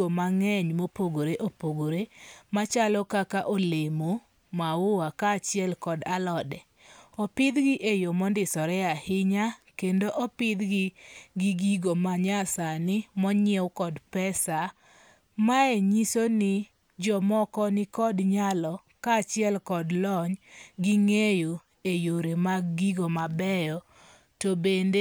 mang'eny mopogore opogore machalo kaka olemo, maua ka achiel kod alode. Opidhgi e yo mondisore ahinya. Kendo opidhgi gi gigo manyasani mony'iew kod pesa. Ma nyiso ni jomoko nikod nyalo kachiel kod lony ging'eyo e yore mag gigo mabeyo. To bende